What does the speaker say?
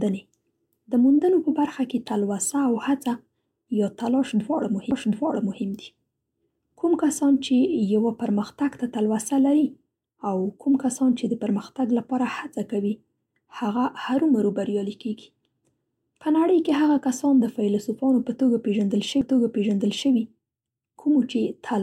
موندنې. د موندنو په برخه کې تلوسه او هڅه یا تلاش دواړه مهم دي. کوم کسان چې یوه پرمختګ ته تلوسه لري او کوم کسان چې د پرمختګ لپاره هڅه کوي هغه هرو مرو بریالي کېږي. په نړۍ هغه کسان د فیلسوفانو په توګه پېژندل شوي، کومو چې